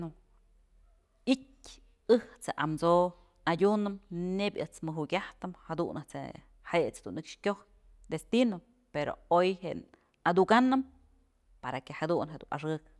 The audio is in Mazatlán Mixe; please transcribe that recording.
i'ityë ëjt's je'e amso'o adyunëm neyb ëjt's majukyajtëm jadun ëjt's je'e jet's jedun nëkx kyojyë estino pero oy je'e adukanëm para que jadun jedun axëk